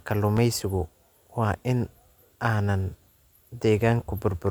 kalluumaysigu waa in aanay deegaanka burburin.